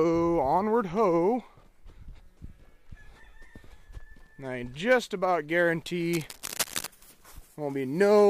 So onward ho. And I just about guarantee won't be no